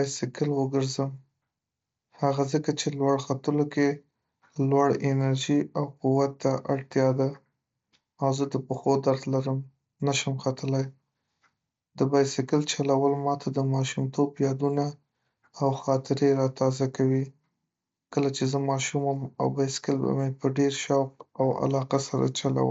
بایسکل وګرځم هغه ځکه چې لوړ ختلو کې لوړ انرژي او قوت ته اړتیا ده او زه د پښو درد لرم نشم ختلی. د بایسکل چلول ماته د ماشومتوب یادونه او خاطري را تازه کوي کله، چې زه ماشوم وم او بایسکل به مې په ډیر شوق او علاقه سره چلوه.